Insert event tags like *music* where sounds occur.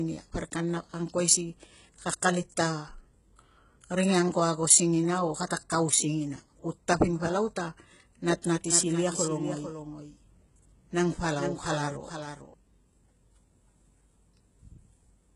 nia *hesitation* parik kapa angkuai si akalit ta ring ang kapo ago singina o kata kau singina, ku taping palau ta natnat i silia kolo ngoi. Nang palau kalaro!